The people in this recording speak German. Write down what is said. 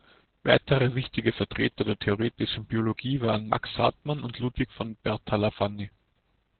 Weitere wichtige Vertreter der theoretischen Biologie waren Max Hartmann und Ludwig von Bertalanffy.